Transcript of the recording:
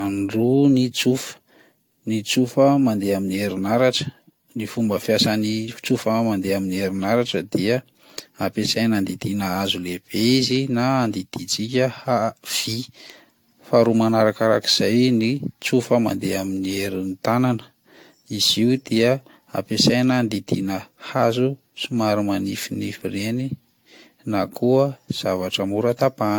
Karazany roa ny tsofa: ny tsofa mandeha amin'ny herinaratra, ny fomba fiasan'ny tsofa mandeha amin'ny herinaratra dia ampiasaina andidiana hazo lehibe izy na andidiantsika ha- vy; faharoa manarakarak'izay ny tsofa mandeha amin'ny herin'ny tanana, izy io dia ampiasaina andidiana hazo somary manifinify ireny na koa zavatra mora tapahana.